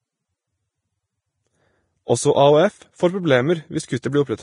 Også AOF får problemer hvis kuttet blir